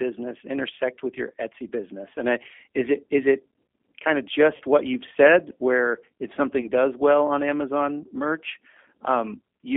business intersect with your Etsy business? And I, is it is it kind of just what you've said, where if something does well on Amazon merch, um, you